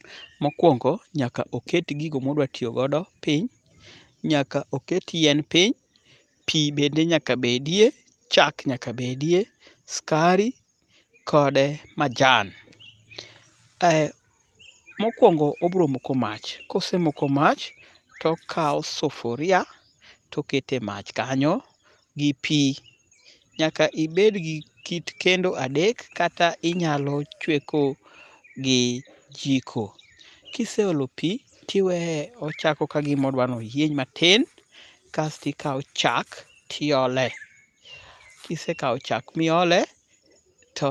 Mokwongo, nyaka oket gigo ma odwa tiyo godo piny. Nyaka oket yien piny. Pi bende nyaka bedie. Chak nyaka bedie. Skari kod majan. Mokwongo obro moko mach, kosemoko mach, tokawo sufuria toketo e mach kanyo, gi pii . Nyaka ibed gi kit kendo adek kata inyalo chweko gi jiko. Kiseolo pi, ti weye ochako ka gimo dwa noyieny matin, kasti kawo chak tiole. Kisekawo chak miole,